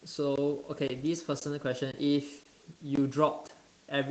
so okay this personal question if you dropped